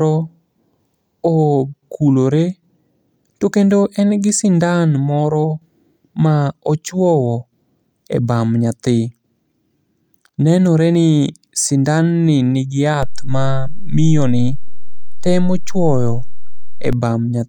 okulore to kendo en gi sindan moro ma ochuowo e bam nyathi. Nenore ni sindanni nigi yath ma miyoni temo chuoyo e bam